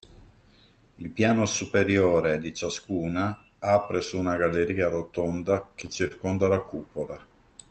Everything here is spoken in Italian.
Il piano superiore di ciascuna apre su una galleria rotonda che circonda la cupola.